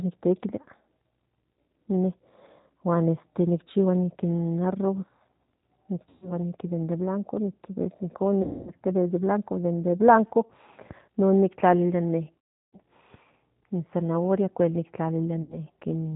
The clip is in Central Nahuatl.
ichigua in arroz den blanco in de blanco tlalilia in sanaoria o cuel tlalilia